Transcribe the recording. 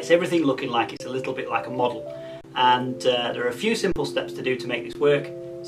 everything looking like it's a little bit like a model. And uh, there are a few simple steps to do to make this work.